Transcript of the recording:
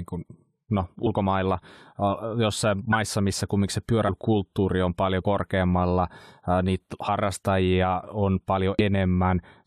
kuin no, ulkomailla, jossain maissa, missä kumminkin se pyöräilykulttuuri on paljon korkeammalla, niitä harrastajia on paljon enemmän,